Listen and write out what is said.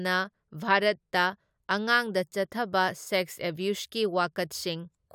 ꯚꯥꯔꯠꯇ ꯑꯉꯥꯡꯗ ꯆꯠꯊꯕ ꯁꯦꯛꯁ ꯑꯦꯕ꯭ꯌꯨꯁꯀꯤ ꯋꯥꯀꯠꯁꯤꯡ